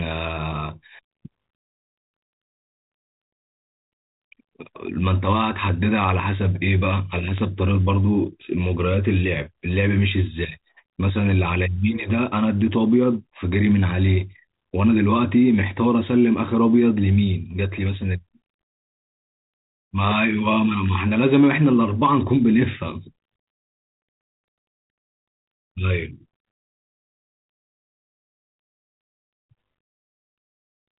آه، ما انت بقى هتحددها على حسب ايه بقى على حسب طريقه برضو مجريات اللعب اللعب مش ازاي مثلا اللي على يميني ده انا اديته ابيض فجري من عليه وانا دلوقتي محتار اسلم اخر ابيض لمين جات لي مثلا ما ايوه ما ما احنا لازم احنا الاربعه نكون بنفهم ايوه